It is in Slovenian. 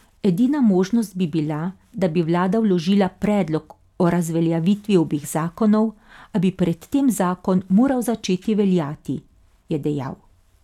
Edina možnost bi bila, da bi vlada vložila predlog o razveljavitvi obeh zakonov, a bi pred tem zakon moral začeti veljati, je dejal.